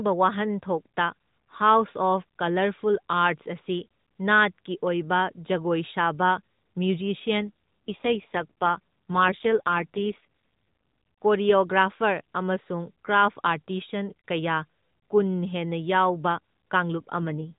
ꯋꯥꯍꯟꯊꯣꯛꯇ house of colourful arts ꯑꯁꯤ ꯅꯥꯠꯀꯤ ꯑꯣꯏꯕ ꯖꯒꯣꯏ ꯁꯥꯕ, ꯃ꯭ꯌꯨꯖꯤꯁ꯭ꯌꯟ, ꯏꯁꯩ ꯁꯛꯄ, ꯃꯥꯔꯁꯦꯜ ꯑꯥꯔꯇꯤꯁꯠ, ꯀꯣꯔꯤꯑꯣꯒ꯭ꯔꯥꯐꯔ ꯑꯃꯁꯨꯡ ꯀ꯭ꯔꯥꯐ ꯑꯥꯔꯇꯤꯁꯟ ꯀꯌꯥ ꯀꯨꯟ ꯍꯦꯟꯅ ꯌꯥꯎꯕ ꯀꯥꯡꯂꯨꯞ ꯑꯃꯅꯤ꯫